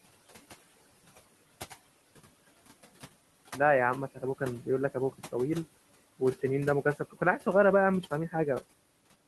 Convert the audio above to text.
لا يا عم عشان ابوه كان بيقول لك ابوه كان طويل والتنين ده مجسم كنا عيال صغيره بقى مش فاهمين حاجه بقى.